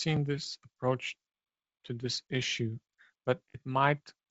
seen this approach to this issue, but it might